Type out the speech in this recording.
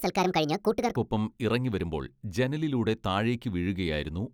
സൽക്കാരം കഴിഞ്ഞ് കൂട്ടുകാർക്കൊപ്പം ഇറങ്ങി വരുമ്പോൾ ജനലിലൂടെ താഴേക്കു വീഴുകയായിരുന്നു